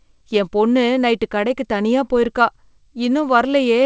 என் பொண்ணு நைட்டு கடைக்கு தனியா போயிருக்கா இன்னும் வரலயே.